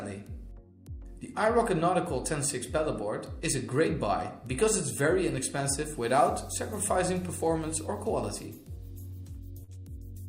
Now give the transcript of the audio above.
The iRocker Nautical 10.6 paddleboard is a great buy because it's very inexpensive without sacrificing performance or quality.